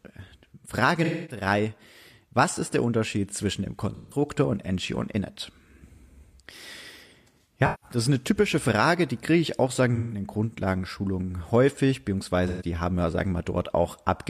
Frage drei: Was ist der Unterschied zwischen dem Konstruktor und NG und Init? Ja, das ist eine typische Frage, die kriege ich auch, sagen den Grundlagenschulungen häufig, beziehungsweise die haben wir, sagen wir dort auch